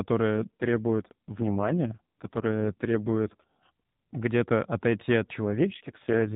который требует внимания, который требует где-то отойти от человеческих связей